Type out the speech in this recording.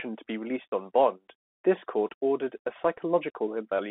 to be released on bond, this Court ordered a psychological evaluation.